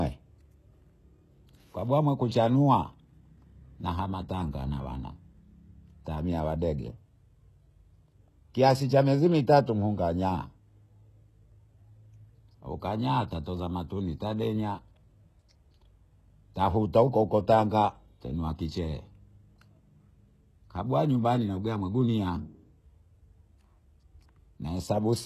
kabanwe kuchanua nahama tanga na wana ntahamia wadege kiasi cha miezi mitatu munganya ukanya katoza matuli tadenya kahokahukohuko tanga kenuakichele kagua nyumbani neugua magunia nahesabu